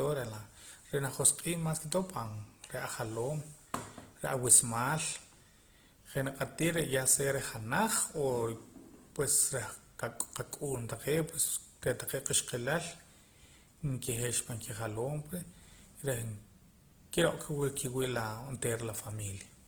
todo la reh najosq'iim mas ke todo pan reh ajaloom reh awismaal je' xniq'ar tii ya sea reh janaj o pues reh qaqak'uun taqee' pues re' taqee' quxqelal nkijix pan kijaloom reh kiro'ka wila kiwila reh onteera la familia